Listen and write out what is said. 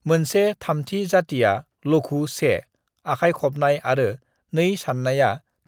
मोनसे थामथि जातिया लघु 1 आखाइ खबनाय आरो 2 सान्नायआ